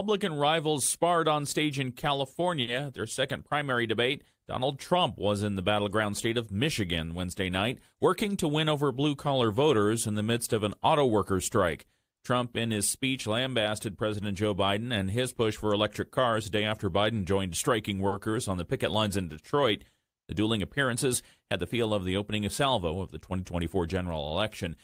Republican rivals sparred on stage in California, their second primary debate, Donald Trump was in the battleground state of Michigan Wednesday night, working to win over blue collar voters in the midst of an auto worker strike. Trump, in his speech, lambasted President Joe Biden and his push for electric cars the day after Biden joined striking workers on the picket lines in Detroit. The dueling appearances had the feel of the opening salvo of the 2024 general election